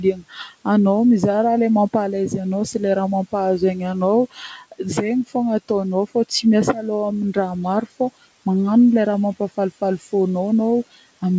agnao mizara le mampa-a l'aise agnao sy le raha mampahazo aigna agnao, zegny fôgna ataognao fa tsy miasa lôha amin-draha maro fô magnano le raha mampifalifaly ny fôgnao